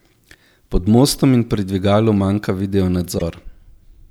Pod mostom in pri dvigalu manjka videonadzor.